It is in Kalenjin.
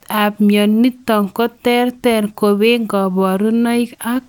ap mionitok koterter kopee kabarunoik ak.